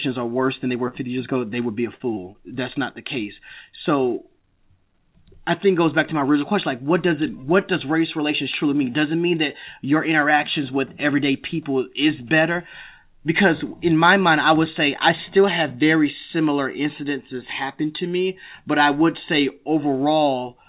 relations are worse than they were 50 years ago they would be a fool that's not the case so i think goes back to my original question like what does it what does race relations truly mean does it mean that your interactions with everyday people is better because in my mind i would say i still have very similar incidences happen to me but i would say overall